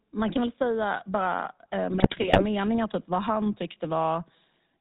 man kan väl säga bara eh, med tre meningar typ vad han tyckte var